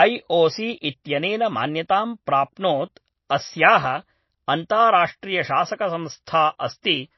I O C इत्यनेन मान्यतां प्राप्नोत् अस्याः अन्ताराष्ट्रियशासकसंस्था अस्ति